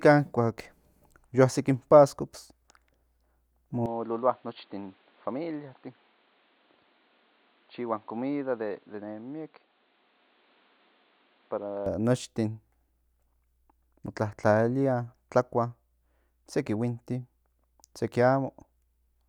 nikan kuatlapanalistli yo asik in pasco mo ololoa nochtinn familiatin ki chihua in komida de nen miek para nochtin montlalia tlakua seki huinti seki amo